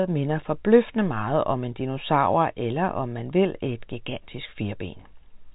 minder forbløffende meget om en dinosaur eller om man vil et gigantisk firben.